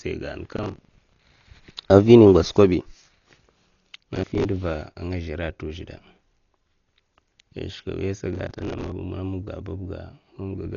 ai ganakam a vina igwats skwabi nga fi nduva d ngazhara a tazhda ya shakawi ai sagedata babbga mammga a